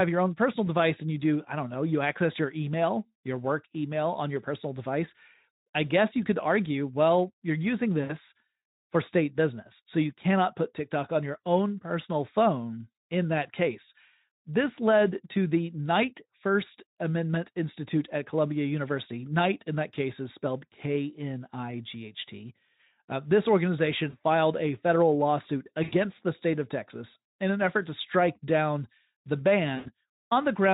have your own personal device and you do, I don't know, you access your email, your work email on your personal device, I guess you could argue, well, you're using this for state business. So you cannot put TikTok on your own personal phone in that case. This led to the Knight First Amendment Institute at Columbia University. Knight, in that case, is spelled K N I G H T. Uh, this organization filed a federal lawsuit against the state of Texas in an effort to strike down the ban on the grounds